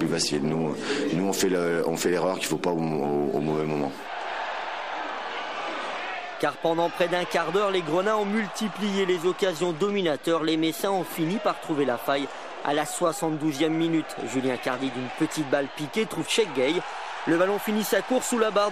plus facile. Nous, nous on fait l'erreur qu'il ne faut pas au mauvais moment. Car pendant près d'un quart d'heure, les Grenats ont multiplié les occasions dominateurs. Les Messins ont fini par trouver la faille. À la 72e minute, Julien Cardi d'une petite balle piquée trouve Cheikh Gay. Le ballon finit sa course sous la barre